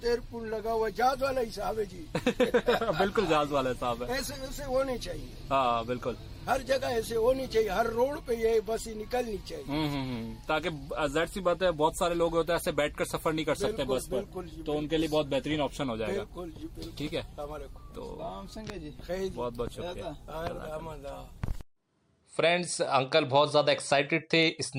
Earphone लगा हुआ है जहाज वाला हिसाब है जी बिल्कुल जहाज वाला हिसाब है ऐसे वैसे होने चाहिए हाँ बिल्कुल हर जगह ऐसे होनी चाहिए हर रोड पे ये ही निकलनी चाहिए हम्म, हम्म, हम्म। ताकि जाहिर सी बात है बहुत सारे लोग होते हैं ऐसे बैठकर सफर नहीं कर सकते बस पर तो उनके लिए बहुत बेहतरीन ऑप्शन हो जाएगा ठीक है तो बहुत बहुत शुक्रिया फ्रेंड्स अंकल बहुत ज़्यादा एक्साइटेड थे इस